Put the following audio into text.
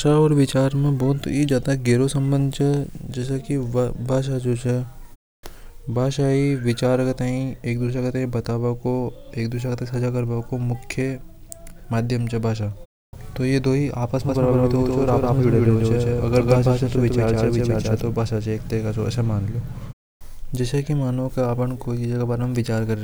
और विचार में बहुत ही ज्यादा गहरा सम्बन्ध च की भाषा जो च भाषा ही एक दूसरा ए बताना को एक मात्र माध्यम छठी ये दी। आपस में बराबर भी होवे छ अगर भाषा च तो विचार च विचार च तो भाषा चौकस मानो अपन की विचार दूसरा